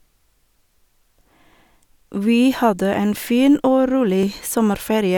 Vi hadde en fin og rolig sommerferie